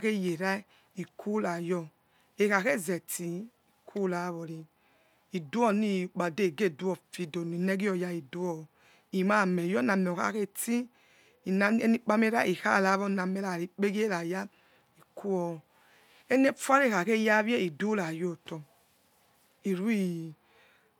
Okhakheyera ikurayor ekhakhe zeti ikurawore iduonokpade igedo fidono inegioya ido imameh yor oni ameh okhakheti nane enikpane ra ikharawonamerare ikpegeiraya ikuwo enefuara ekhakheyawie idu rayoto irue